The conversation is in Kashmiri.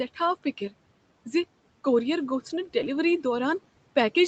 سیٹھاہ فکر ز کوریر گوٚژھ نہٕ ڈلیوری دوران پیکج